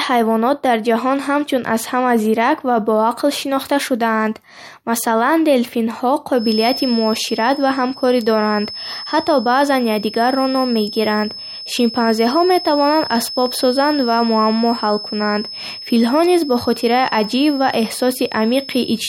ҳайвонот дар ҷаҳон ҳамчун аз ҳама зирак ва боақл шинохта шудаанд. Масалан, делфинҳо қобилияти муошират ва ҳамкорӣ доранд, ҳатто баъзан якдигарро ном мегиранд. Шимпанзеҳо метавонанд асбоб созанд ва муаммо ҳал кунанд. Филҳо низ бо хотираи аҷиб ва эҳсоси амиқи